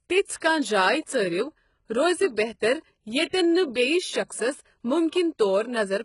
تِژھ کانٛہہ جاے ژارو روزِ بہتر ییٚتٮ۪ن نہٕ بیِٛس شخٕصس مُمکِن طور نظر